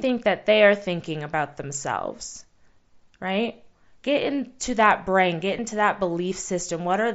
think that they are thinking about themselves right get into that brain get into that belief system what are